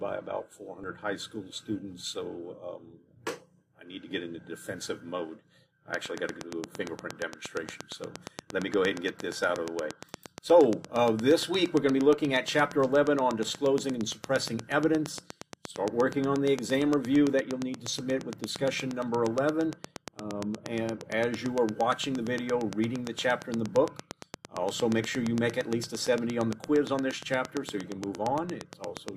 by about 400 high school students, so um, I need to get into defensive mode. I actually got to do a fingerprint demonstration, so let me go ahead and get this out of the way. So, uh, this week we're going to be looking at Chapter 11 on disclosing and suppressing evidence. Start working on the exam review that you'll need to submit with discussion number 11. Um, and as you are watching the video, reading the chapter in the book, also make sure you make at least a 70 on the quiz on this chapter so you can move on. It's also